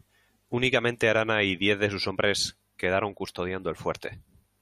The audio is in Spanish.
Únicamente Arana y diez de sus hombres quedaron custodiando el fuerte.